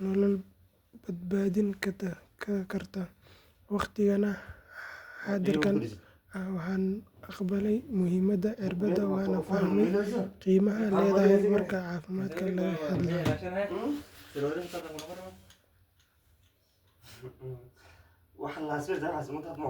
badbaadin karta. Waqtigan xaadirka ah waan aqbalay muhiimada irbadda waana fahmay qiimaha ay leedahay marka caafimaad laga hadlayo.